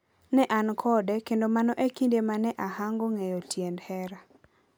Ne an kode, kendo mano e kinde ma ne ahango ng'eyo tiend hera.